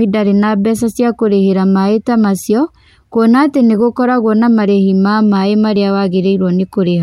ndarĩ na mbeca cia kũrĩhĩra maaĩ ta macio, kuona atĩ nĩ gũkoragwo na marĩhi ma maaĩ marĩa wagĩrĩirwo nĩ